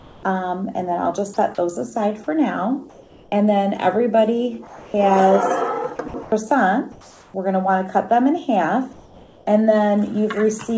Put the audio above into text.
Um, and then I'll just set those aside for now. And then everybody has croissants. We're gonna wanna cut them in half. And then you've received